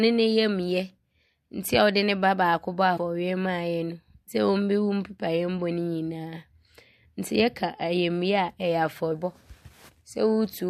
ne ne yam yɛ nti a ɔde ne ba baako no bɔɔ afɔreɛ maa yɛ no sɛ ɔmmɛwu mpepa yɛ bɔne nyinaa nti yɛka ayamyɛ a, ɔyɛ afɔrebɔ. Sɛ woretu